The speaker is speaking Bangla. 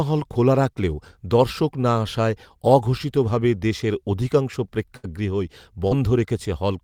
হল খোলা রাখলেও দর্শক না আসায় ‘অঘোষিতভাবে’ দেশের অধিকাংশ প্রেক্ষাগৃই বন্ধ রেখেছে হল